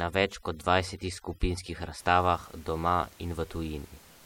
na več kot dvajsetih skupinskih razstavah doma in v tujini.